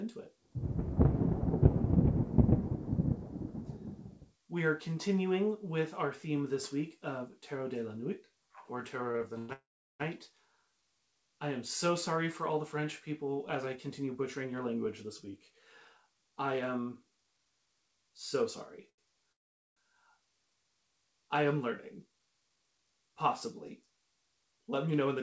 into it. We are continuing with our theme this week of Tarot de la Nuit, or Tarot of the Night. I am so sorry for all the French people as I continue butchering your language this week. I am so sorry. I am learning. Possibly. Let me know in the